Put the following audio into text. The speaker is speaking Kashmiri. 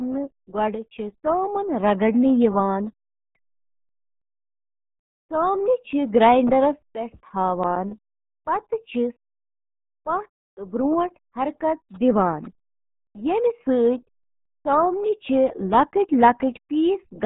ہوا چُھ وایان تاکہِ مَس خۄشٕک کرنہٕ خٲطرٕ چُھ آبُک بخارات تیز گژھان۔ ڈرائر چِھ پرتھ سٹرینڈ اندر عارضی ہائیڈروجن بانڈن ہنٛز تشکیل تیز تہٕ کنٹرول کرتھ، مس ہنٛز شکل تہٕ اندازس پیٹھ بہتر کنٹرولس قٲبل